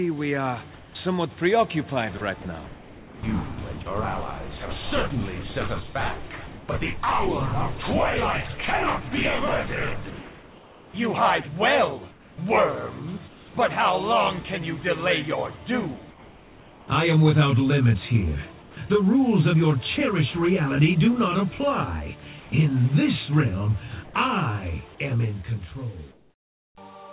we are somewhat preoccupied right now. You and your allies have certainly set us back, but the hour of twilight cannot be averted! You hide well, worms, but how long can you delay your doom? I am without limits here. The rules of your cherished reality do not apply. In this realm, I am in control.